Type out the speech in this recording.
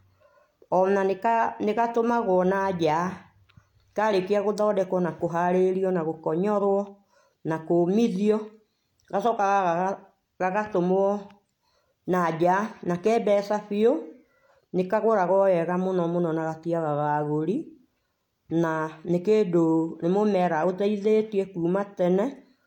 ona nĩka nĩgatũmagwo na nja karĩkĩa gũthondekwo na kũharĩrĩrio na gũkonyorwo nakũmithio gacokaga gagatũmwo na nja nake mbeca biũ nĩkagũragwo wega mũno mũno na gatiagaga agũri na nĩ kĩndũ nĩ mũmera ũteĩthĩtie kũma tene